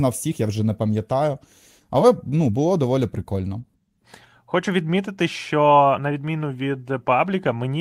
знав всіх, я вже не пам'ятаю. Але ну, було доволі прикольно. Хочу відмітити, що на відміну від пабліка, мені